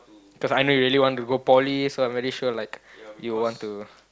cause I know you really want to go poly so I very sure like you'd want to